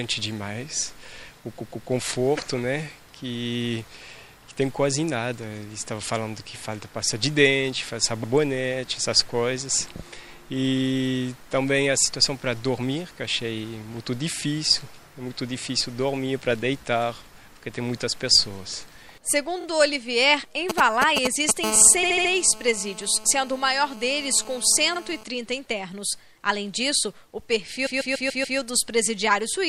gente demais, o conforto, né, que tem quase nada. Eles estavam falando que falta pasta de dente, sabonete, essas coisas. E também a situação para dormir, que achei muito difícil. É muito difícil dormir para deitar, porque tem muitas pessoas. Segundo Olivier, em Valai existem seis presídios, sendo o maior deles com 130 internos. Além disso, o perfil dos presidiários